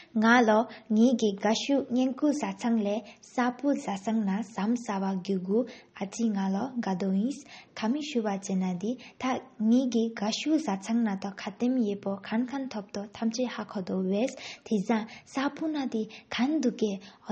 སྣག་ལོ་སྣག་གི་ག་ཤུ་ཟ་ཆན་ལེ་སཔོ་ཟ་ཆང་། སྣ་སམ་ས་བ་གུགོ་ཨ་ཅིས་སྣག་ལོ་ག་དོ་གིན། ཀ་མི་སུ་བ་ཆེ་སྣ་དི་ཏ་ཧ་སྣག་གས་བ་ཆང་ན། ཁ་བའི་ཡེ་པོ་ཁན་ཁན་ཏོབ་ད་ཐམ་ཆ་ཧ། ཁོ་དའོ་བསྟེ་བྱས་སཔོ་ནང་དེ་གིན།